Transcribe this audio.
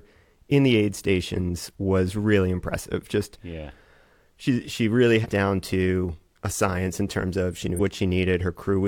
in the aid stations was really impressive. Just yeah, she she really down to a science in terms of she knew what she needed. Her crew